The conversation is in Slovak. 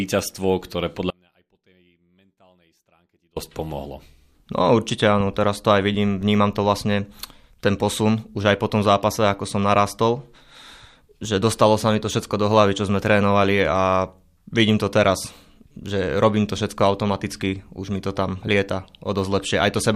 víťazstvo, ktoré podľa dosť pomohlo. No určite áno, teraz to aj vidím, vnímam to vlastne, ten posun, už aj po tom zápase, ako som narastol, že dostalo sa mi to všetko do hlavy, čo sme trénovali a Vidím to teraz, že robím to všetko automaticky, už mi to tam lieta o dosť lepšie. Aj to